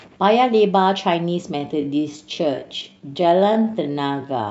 Paya Lebar Chinese Methodist Church Jalan Tenaga